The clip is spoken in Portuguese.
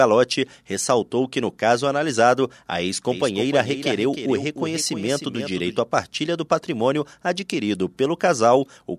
Galotti, ressaltou que, no caso analisado, a ex-companheira requereu o reconhecimento do direito à partilha do patrimônio adquirido pelo casal, o